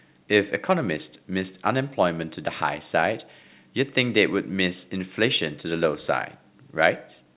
if economist missed unemployment to the high side you'd think they would miss inflation to the low side right